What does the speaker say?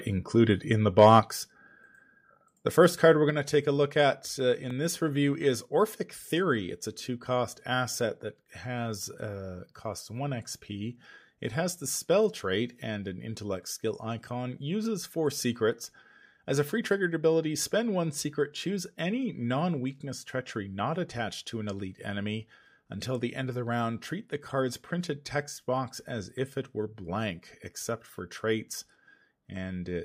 included in the box. The first card we're going to take a look at uh, in this review is Orphic Theory. It's a two-cost asset that has uh, costs one XP. It has the spell trait and an intellect skill icon. Uses four secrets. As a free triggered ability, spend one secret. Choose any non-weakness treachery not attached to an elite enemy. Until the end of the round, treat the card's printed text box as if it were blank, except for traits, and